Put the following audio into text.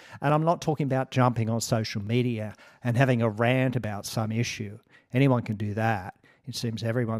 And I'm not talking about jumping on social media and having a rant about some issue. Anyone can do that. It seems everyone's